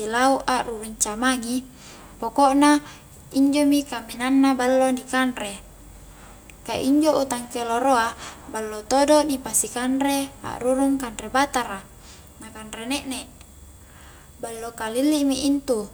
lau' rurung camangi pokokna injo mi kaminang na ballo dikanre ka injo utang keloroa ballo todo ni pasi kanre a'rurung kanre batara na kanre ne'ne ballo kalilli mi intu